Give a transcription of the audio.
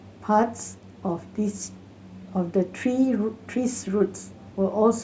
parts of these of the tree tree's roots were also